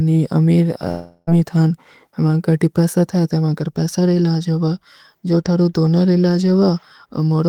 ନୋକରୀ ମୁଝେ ବଚ୍ଚୀ ସକେ ମତେ ଅଧର୍ସ ନୋକରୀ ମୁଝେ ବଚ୍ଚୀ ସକେ ମତେ ବନନା ଥୀ ଅଧର୍ସ ନୋକରୀ ମୁଝେ ବଚ୍ଚୀ ସକେ ମତେ